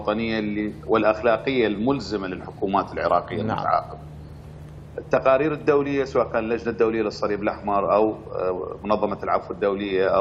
والوطنيه اللي والاخلاقيه الملزمه للحكومات العراقيه نعم. المتعاقبه التقارير الدوليه سواء كان اللجنه الدوليه للصليب الاحمر او آه، منظمه العفو الدوليه او